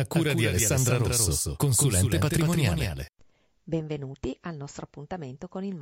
a cura di Alessandra Rosso, consulente patrimoniale. Benvenuti al nostro appuntamento con il